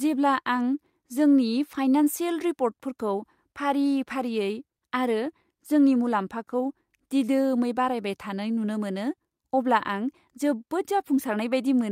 जेब्ला आं जोंनि फाइनानसियेल रिपर्टफोरखौ फारि फारियै आरो जोंनि मुलाम्फाखौ दिदोमै बारायबाय थानाय नुनो मोनो, अब्ला आं जोबोद जाफुंसारनाय बायदि